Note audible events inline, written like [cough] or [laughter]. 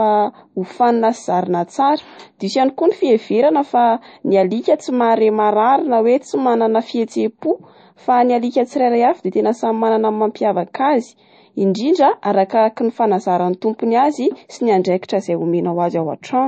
[hesitation] ofanina sy zarina tsara, diso ihany koa ny fiheverana fa ny alika tsy mahare marary na oe tsy manana fihetse-po fa ny alika tsirairay avy de tena samy manana ny mampiavaka azy, indrindra arakaraky ny fanazaran'ny tompony azy sy ny andraikitra izay omenao azy ao atrano.